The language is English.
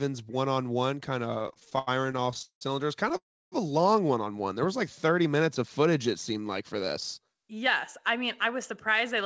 one on one, kind of firing off cylinders, kind of a long one on one. There was like 30 minutes of footage, it seemed like, for this. Yes. I mean, I was surprised they